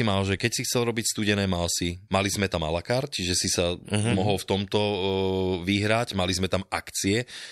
mal mal, že keď si chcel robiť studené, mal si, mali sme tam alakár, čiže si sa uh-huh. mohol v tomto uh, vyhrať, mali sme tam akcie